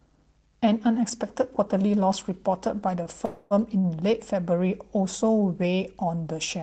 an unexpected quarterly loss reported by the firm in late February also weighed on the